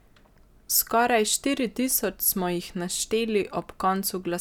Skoraj štiri tisoč smo jih našteli ob koncu